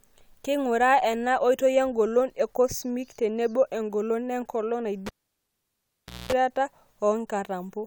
Keinguraa ena oitoi engolon e cosmic tenebo engolon enkolong naidimie enkitobirata oo nkatampo.